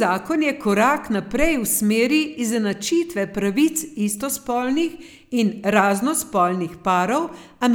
zakon je korak naprej v smeri izenačitve pravic istospolnih in raznospolnih parov, a